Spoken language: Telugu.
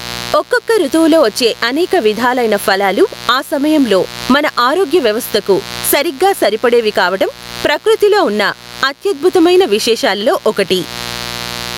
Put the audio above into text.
ఒక్కొక్కఋతువులో వచ్చే అనేక విధాలైన ఫలాలు ఆ సమయంలో మన ఆరోగ్య వ్యవస్థకు సరిగ్గా సరిపడేవి కావటం ప్రకృతిలో ఉన్న అత్యద్భుతమైన విశేషాలలో ఒకటి.